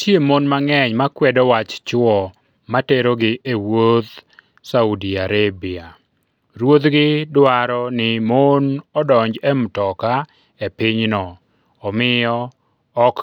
mon mang'eny makwedo wach chwo ma terogi e wuoth Saudi Arabia Ruodhgi dwaro ni mon odonj e mtoka e pinyno Omiyo, ok